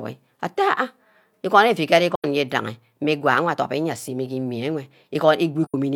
ruhe atteh ah ah igon enh ebu iged igon widaghi ke igwa wor adop nye aseme ke ima enwe igwa igomini